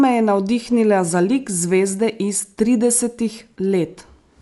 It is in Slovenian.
me je navdihnila za lik zvezde iz tridesetih let.